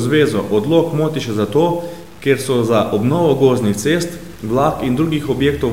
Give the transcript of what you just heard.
zvezo odlok moti še zato, ker so za obnovo gozdnih cest, vlak in drugih objektov